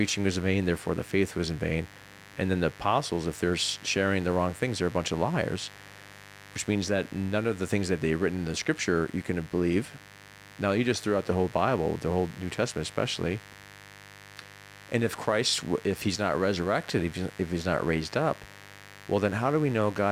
preaching was in vain, therefore the faith was in vain. And then the apostles, if they're sharing the wrong things, they're a bunch of liars, which means that none of the things that they've written in the scripture you can believe. Now, you just threw out the whole Bible, the whole New Testament, especially. And if Christ, if he's not resurrected, if he's, if he's not raised up, well, then how do we know God